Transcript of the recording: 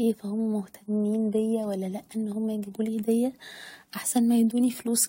ايه ف هما مهتمين بيا ولا لا ان هما يجيبولي هدية احسن ما يدوني فلوس